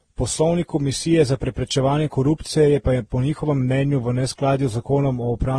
Poslovnik Komisije za preprečevanje korupcije pa je po njihovem mnenju v neskladju z zakonom o upravnem